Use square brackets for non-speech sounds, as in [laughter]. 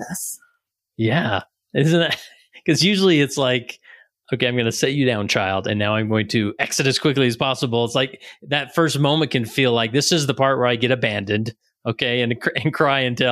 us. Yeah, isn't that? Because [laughs] usually it's like, okay, I'm going to set you down, child, and now I'm going to exit as quickly as possible. It's like that first moment can feel like this is the part where I get abandoned, okay, and and cry until